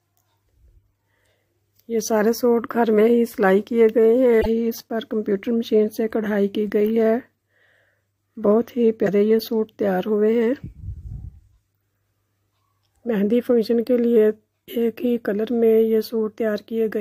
ये सारे सूट घर में ही सिलाई किए गए हैं ही इस पर कंप्यूटर मशीन से कढ़ाई की गई है बहुत ही प्यारे ये सूट तैयार हुए हैं मेहंदी फंक्शन के लिए एक ही कलर में ये सूट तैयार किए